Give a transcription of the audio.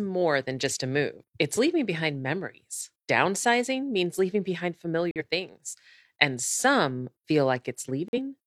more than just a move. It's leaving behind memories. Downsizing means leaving behind familiar things, and some feel like it's leaving